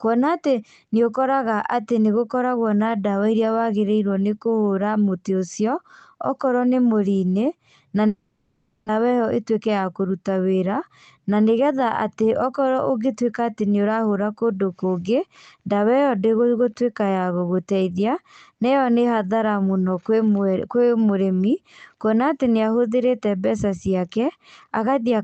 kũona ati nĩũkoraga atĩ nĩgũkoragwo na ndawa iria wagĩrĩrwo nĩ kũhũra mũtĩ ũcio o korwo nĩ mũri-inĩ na ndawa iyo itũĩke ya kũrũta wĩra, na nĩ getha atĩ o korwo ũngĩtwĩka atĩ nĩũrahũra kũndũ kũngĩ ndawa ĩyo ndĩgũtwĩka ya gũgũteithia neĩyo nĩ hathara kwĩ mũrĩmi kũona atĩ nĩ ahũthĩrĩte mbeca ciake agathiĩ